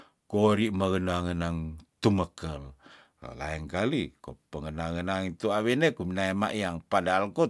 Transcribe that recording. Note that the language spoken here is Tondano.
kori mengena ngenang tumekel elaeng kali ko pengena ngenang tu awene kumenae mayang padaal